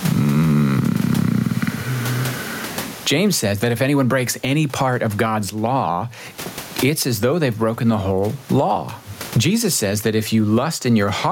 Hmm. James says that if anyone breaks any part of God's law, it's as though they've broken the whole law. Jesus says that if you lust in your